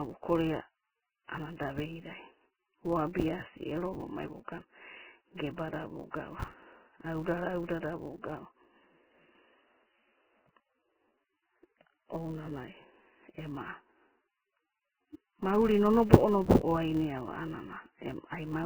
vo korea, a'anana da vei'dai vo'abiasi ero, vomai vogana, gebada vogava auda raudada vogava, ounanai eina, maurina o'robo'o nobo'o ainiava a'anana ai